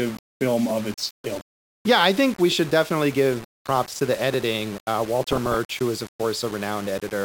film of its ilk. Yeah, I think we should definitely give props to the editing. Uh, Walter Murch, who is of course a renowned editor,